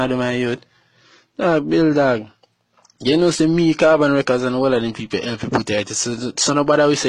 had my youth? Dog, Bill dog. You know, see me, Carbon Records, and all of them people help people there. So, so nobody will say